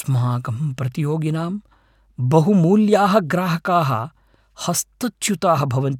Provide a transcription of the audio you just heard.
अस्माकं प्रतियोगिनां बहुमूल्याः ग्राहकाः हस्तच्युताः भवन्ति